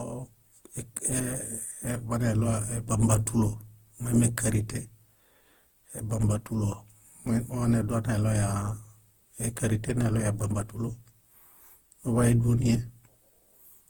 boneɭua bámbatulo moimi ékarite ébambatulo doneɭoya, ékarite neɭoya ébambatulo, muḃay